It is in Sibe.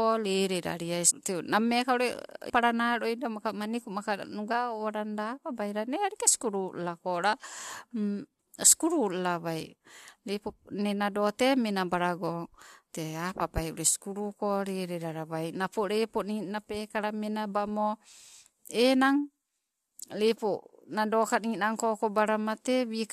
lelelaliai, teu, nameka ule ianpelana maka maniku maka nuga owalanda apalabai lane aleke skululalako, la skululalawai lepo nne te menabalago. Tee apa bai ule skuluko lele lalawai. Napo lepeo ninna pekala menabamo, enang lepo nado ka ninanko kobalama tee wikang